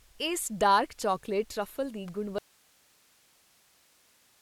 ਇਸ dark chocolate truffle ਦੀ ਗੁਣਵੱਤਾ